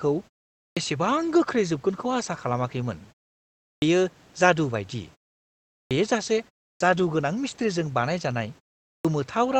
एसेबां गोख्रै जोबगोनखौ आसा खालामाखैमोन-बेयो जादु बायदि! बेयो सासे जादुगोनां मिस्ट्रिजों बानायजानाय गोमोथाव